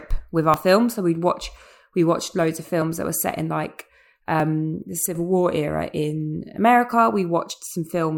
with our film, so we'd watch we watched loads of films that were set in like um, the Civil War era in America. We watched some films